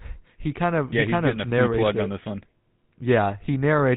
he kind of yeah, he kind of narrates it. on this one. Yeah, he narrates